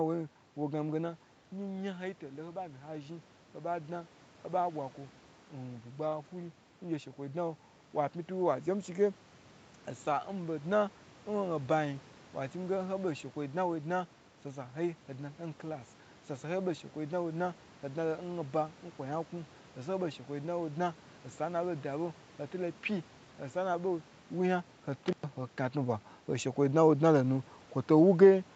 nya ho nya ho yi to lo nho ba mi ha zhi n ho ba bwa kwo nbugba fuyin ngye she kwo yi dna won wa pmi tu wa jemi dage osa omi bo dna nho bayin wa chi mi ge nmi bei shekwo dna wodna ho dna lo n clas n oba nkwo nyakwa, n ho shekwo dna wo dna n nabo dabo ho dna lo pyi osa nna bo wo yan ho dna pyi hoi kna tnu bwa ho she kwoi dna wo dna lo nu kwoto wuge